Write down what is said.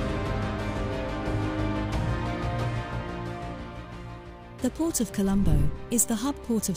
The Port of Colombo is the hub port of